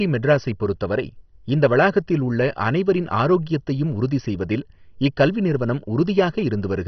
மெட்ராஸைப் பொருத்தவரை இந்த வளாகத்தில் உள்ள அனைவரின் ஆரோக்கியத்தையும் உறுதி செய்வதில் இக்கல்வி நிறுவனம் உறுதியாக இருந்து